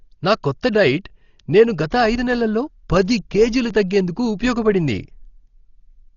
నా కొత్త డైట్ నేను గత ఐదు నెలల్లో పది కేజీలు తగ్గేందుకు ఉపయోగపడింది.